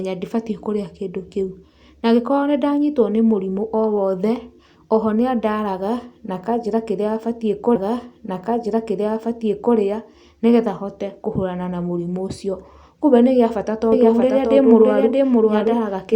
ndibatiĩ kũrĩa kĩndũ kĩu. Nagĩkorwo nĩndanyitwo nĩ mũrimũ o wothe, oho nĩ andaraga nakanjĩra kĩrĩa batiĩ kũrĩa nĩgetha hote kũhũrana na mũrimũ ũcio. kumbe nĩ gĩa bata tondũ rĩrĩa ndĩ mũrwaru nĩ andaraga